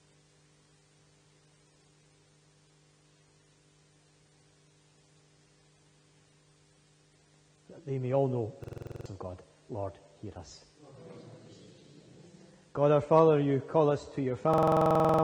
That they may all know the of God. Lord, hear us. God our Father, you call us to your family.